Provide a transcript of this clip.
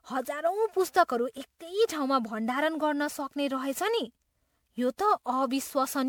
हजारौँ पुस्तकहरू एकै ठाउँमा भण्डारण गर्न सक्ने रहेछ नि। यो त अविश्वसनीय